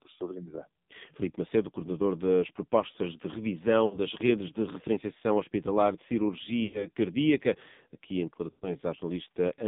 por se organizar. Felipe Macedo, coordenador das propostas de revisão das redes de referenciação hospitalar de cirurgia cardíaca, aqui em declarações à jornalista